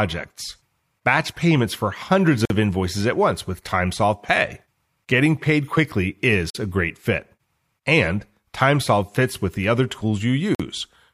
projects batch payments for hundreds of invoices at once with TimeSolve Pay. Getting paid quickly is a great fit. And TimeSolve fits with the other tools you use